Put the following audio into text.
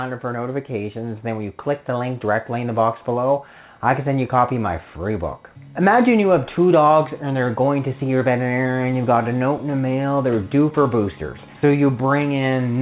up for notifications. Then when you click the link directly in the box below, I can send you a copy of my free book. Imagine you have two dogs and they're going to see your veterinarian, you've got a note in the mail, they're due for boosters. So you bring in